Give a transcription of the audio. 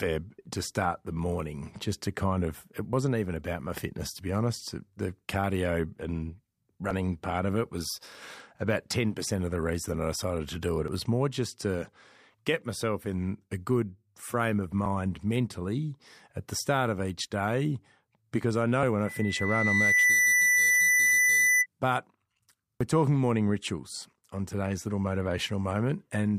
Feb to start the morning, just to kind of, it wasn't even about my fitness, to be honest. The cardio and running part of it was about 10% of the reason I decided to do it. It was more just to get myself in a good frame of mind mentally at the start of each day because I know when I finish a run, I'm actually a different person physically. But we're talking morning rituals on today's little motivational moment. And